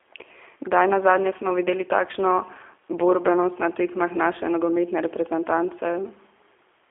Kdaj nazadnje smo videli takšno borbenost na tekmah naše nogometne reprezentance?